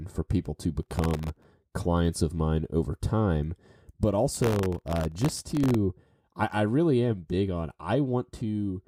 for people to become clients of mine over time, but also uh, just to, I, I, really am big on, I want to,